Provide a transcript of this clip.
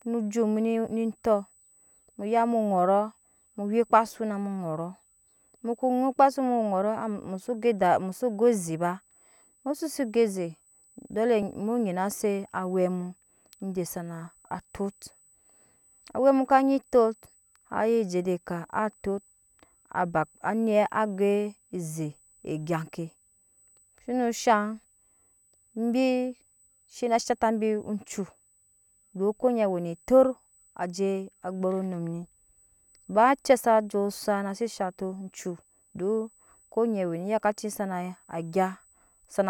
no jut mu nene etɔ muya mu gya mu wikpa azu na mu ŋɔrɔk muko wikpa sunamu ŋorɔk muso go dade muso go eze ba muso si ge eze mu dole mu nyina se awɛ mu ide zana alot awɛ mu kanyi tot anyi je ede ka atot abanet a ge eze egya ke shono zhen ebi shine na zhat tabi ocu don ko nyi we ne je ajei gburunum ni baa oce saa je osak nase shate ocu den ko nyɛ we ne ykaci sana a gya sana